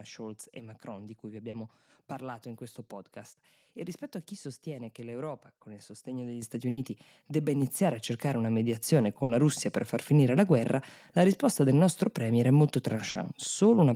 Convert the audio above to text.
Scholz e Macron, di cui vi abbiamo parlato in questo podcast. E rispetto a chi sostiene che l'Europa, con il sostegno degli Stati Uniti, debba iniziare a cercare una mediazione con la Russia per far finire la guerra, la risposta del nostro Premier è molto tranchant. Solo una